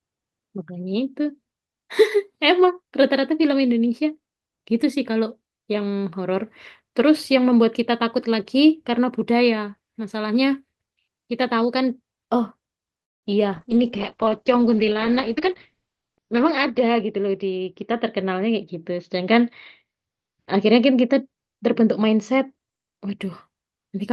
Makanya itu. Emang rata-rata film Indonesia gitu sih kalau yang horor. Terus yang membuat kita takut lagi karena budaya. Masalahnya kita tahu kan, oh iya ini kayak pocong kuntilanak itu kan memang ada gitu loh di kita terkenalnya kayak gitu. Sedangkan akhirnya kan kita terbentuk mindset, waduh nanti